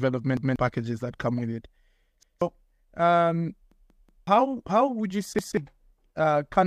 developmental packages that come with it. So, um, how how would you say uh,